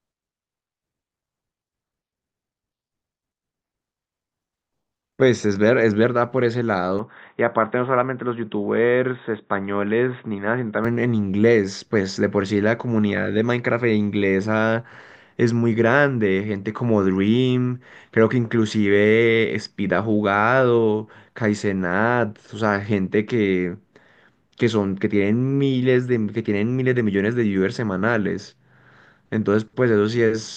Pues es ver, es verdad por ese lado. Y aparte no solamente los youtubers españoles ni nada, sino también en inglés. Pues de por sí la comunidad de Minecraft e inglesa es muy grande. Gente como Dream, creo que inclusive Speed ha jugado, Kaizenat, o sea, gente que, que son, que tienen miles de, que tienen miles de millones de viewers semanales. Entonces, pues eso sí es